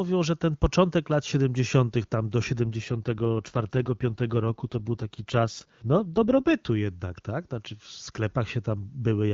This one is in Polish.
mówią, że ten początek lat 70., tam do 74-5 roku, to był taki czas no, dobrobytu jednak, tak? Znaczy w sklepach się tam były